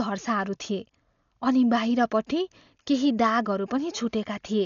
धर्साहरू थिए अनि बाहिरपट्टि केही दागहरू पनि छुटेका थिए।